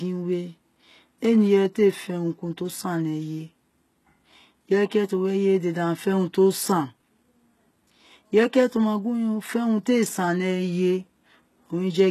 gin wé éè ni irẹyé ti éè fẹ urun ki urun ti o san ni ẹyé irẹyé ki irẹyé ti o wi ẹyé wé dede aghan fe urun to i san ireyé ki ireyé ti o má gin owun éè fẹ urun ti éè sàn ni ẹyé oloun ré jẹ